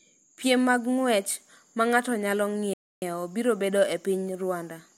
Piem mag ng�wech ma ng�ato nyalo ng�iewo biro bedo e piny Rwanda